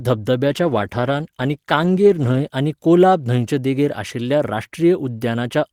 धबधब्याच्या वाठारांत आनी कांगेर न्हंय आनी कोलाब न्हंयचे देगेर आशिल्ल्या राश्ट्रीय उद्यानाच्या